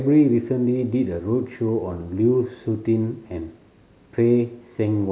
library recently did a roadshow on Lu Suitin and Phay Seng